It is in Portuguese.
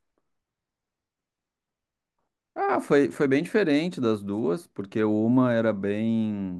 Ah, foi, foi bem diferente das duas, porque uma era bem.